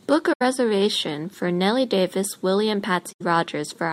Book a reservation for nellie davis, willie and patsy rogers for a